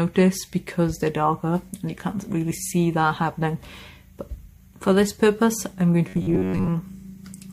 notice because they're darker and you can't really see that happening. But for this purpose, I'm going to be using